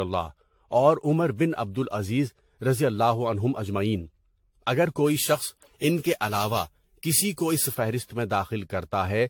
اور عمر بن عبد العزیز رضی اللہ عنہم اجمعین۔ اگر کوئی شخص ان کے علاوہ کسی کو اس فہرست میں داخل کرتا ہے